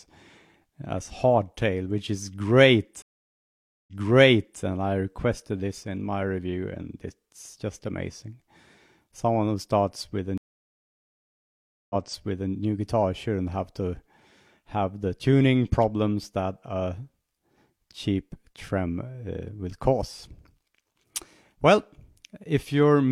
as hardtail, which is great, and I requested this in my review, and it's just amazing. Someone who starts with a new guitar shouldn't have to have the tuning problems that a cheap trem uh, will cause. Well, if you're